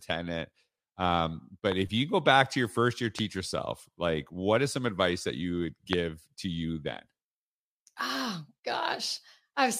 superintendent. Um, but if you go back to your first year teacher self, like what is some advice that you would give to you then? Oh gosh, I have